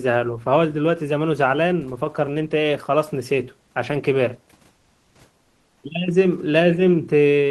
له فهو دلوقتي زمانه زعلان مفكر ان انت ايه خلاص نسيته عشان كبرت لازم لازم ت-